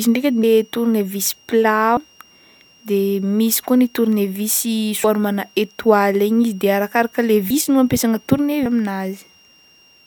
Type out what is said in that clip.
ndraiky edy le tournevis plat o de misy koa ny tournevis sous forme ana étoile igny izy de arakaraka an'le vis no ampiasagna tournevis aminazy.